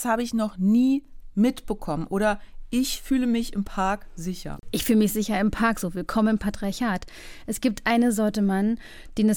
habe ich noch nie mitbekommen oder ich fühle mich im Park sicher. Ich fühle mich sicher im Park, so willkommen im Patriarchat. Es gibt eine Sorte Mann, den das